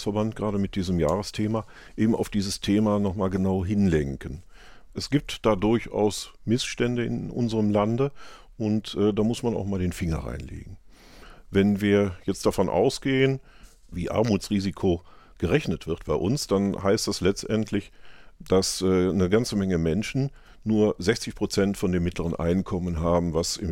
Caritasverband gerade mit diesem Jahresthema, eben auf dieses Thema nochmal genau hinlenken. Es gibt da durchaus Missstände in unserem Lande und äh, da muss man auch mal den Finger reinlegen. Wenn wir jetzt davon ausgehen, wie Armutsrisiko gerechnet wird bei uns, dann heißt das letztendlich, dass äh, eine ganze Menge Menschen nur 60 Prozent von dem mittleren Einkommen haben, was im